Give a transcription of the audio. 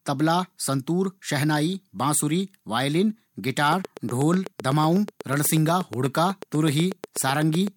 तबला, शंतूर, शहनाई, बांसुरी, violin, guitar, dhol, दमाऊ, रणसिंघा, हुड़का, तुरही, सारंगी,